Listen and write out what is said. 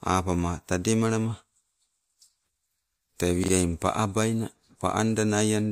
Apama tademalama tee wileng pa abaina, pa anda naianda,